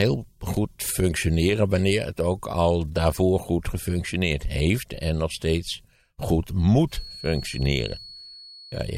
heel goed functioneren wanneer het ook al daarvoor goed gefunctioneerd heeft en nog steeds goed moet functioneren. Ja, je